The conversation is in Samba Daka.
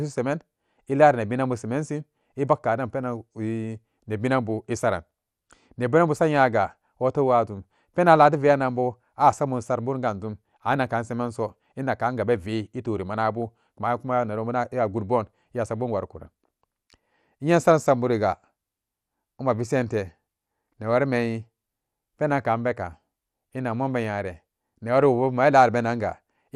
semen elari ne binan bu samensin ebak penan e nebinanbu esaran, nebinanbu sa nyaga bon tebwajum penan lade va'annanbo a samum satbungandum an nankal semanso inakkanga belle itori manabu bayankuma nebudan eya gudbun eya sabun warikonan inye sasamburiga mavisente newari me ehh penan kan bekan enak moon be nyare newari woo buman ilara benangu